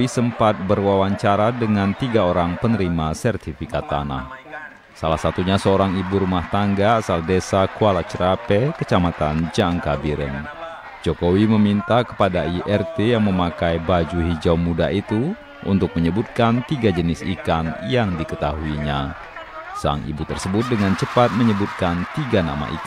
sempat berwawancara dengan tiga orang penerima sertifikat tanah. Salah satunya seorang ibu rumah tangga asal desa Kuala Cerape, Kecamatan Jangkabireng. Jokowi meminta kepada IRT yang memakai baju hijau muda itu untuk menyebutkan tiga jenis ikan yang diketahuinya. Sang ibu tersebut dengan cepat menyebutkan tiga nama